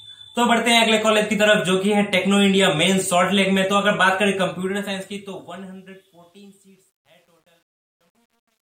तो बढ़ते हैं अगले कॉलेज की तरफ जो कि है techno India main salt lake में तो अगर बात करें कंप्यूटर साइंस की तो 114 सीट्स है टोटल कंप्यूटर साइंस